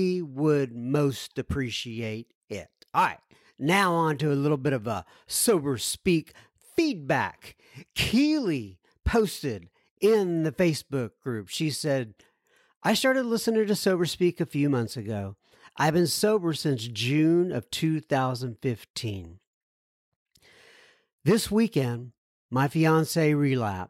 would most appreciate it. All right. Now, on to a little bit of a sober speak feedback. Keely posted in the Facebook group. She said, I started listening to Sober Speak a few months ago. I've been sober since June of 2015. This weekend, my fiance relapsed